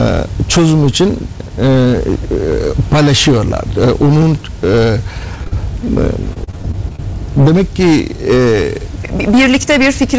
çözüm için paylaşıyorlar. Onun demek ki birlikte bir fikir